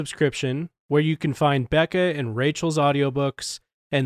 subscription where you can find Becca and Rachel's audiobooks and